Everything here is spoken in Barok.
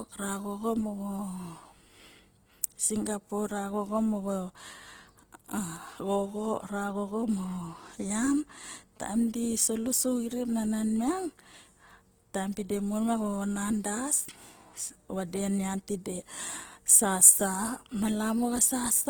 ma sixapo ma yam o sulo su na niang taim niang das vade sasa lamu xa sasa